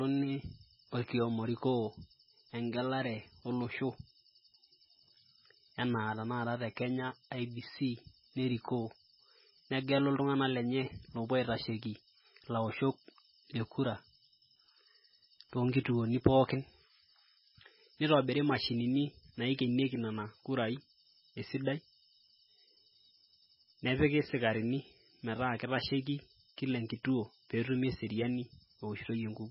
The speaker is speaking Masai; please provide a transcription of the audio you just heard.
orkioma orikoo egelare olosho, enaa tanakata te Kenya IEBC, nerikoo. Negelu iltung'anak lenye oopuo aitasheki ilaoshok le kura, tonkituoni pookin. Nitobiri mashinini naikienieki nena kurai esidai, nepiki sikarini metaa kitasheki kila enkituo, petumi eseriani eoshitoi enkukuo.